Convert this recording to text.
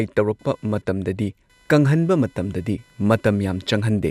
ꯇꯧꯔꯛꯄ ꯃꯇꯝꯗꯗꯤ ꯀꯪꯍꯟꯕ ꯃꯇꯝꯗꯗꯤ ꯃꯇꯝ ꯌꯥꯝ ꯆꯪꯍꯟꯗꯦ꯫